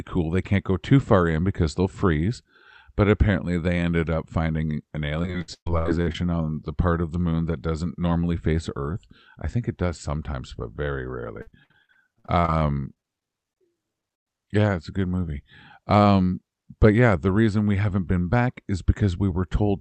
cool. They can't go too far in because they'll freeze but apparently they ended up finding an alien civilization on the part of the moon that doesn't normally face Earth. I think it does sometimes, but very rarely. Um, yeah, it's a good movie. Um, but yeah, the reason we haven't been back is because we were told